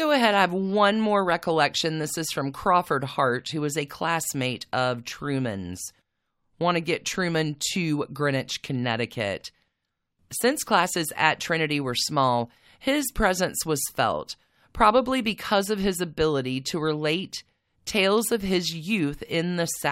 go ahead. I have one more recollection. This is from Crawford Hart, who was a classmate of Truman's. Want to get Truman to Greenwich, Connecticut. Since classes at Trinity were small, his presence was felt, probably because of his ability to relate tales of his youth in the